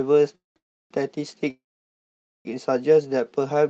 arrival statistics suggest that perhaps